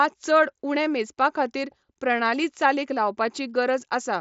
चड उणें मेजपाखातीर प्रणाली चालीक लावपाची गरज आसा.